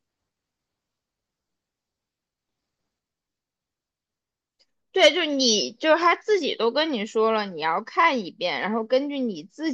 对，就你就是他自己都跟你说了，你要看一遍，然后根据你自